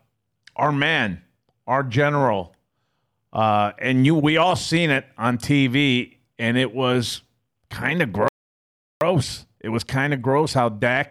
our man, our general, uh, and you, we all seen it on TV, and it was kind of gross. It was kind of gross how Dak's